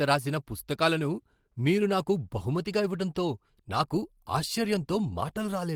రాసిన పుస్తకాలను మీరు నాకు బహుమతిగా ఇవ్వటంతో నాకు ఆశ్చర్యంతో మాటలు రాలేదు!